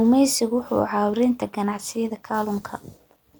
Kalluumeysigu wuxuu caawiyaa horumarinta ganacsiyada kalluunka.